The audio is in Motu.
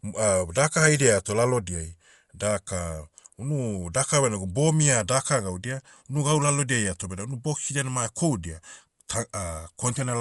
m- daka haida eaato lalodiai. Daka, unu daka baina go bomia daka gaudia, unu gau lalodiai eato beda nu boxidia na ma ekoudia, ta- kontena